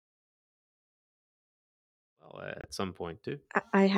I you were mentioning it. you'd been to Halifax as well uh, at some point too. I, I